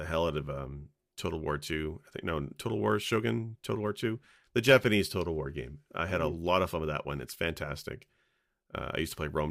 the hell out of um, Total War 2. I think no, Total War Shogun, Total War 2, the Japanese Total War game. I had a mm-hmm. lot of fun with that one. It's fantastic. Uh, I used to play Rome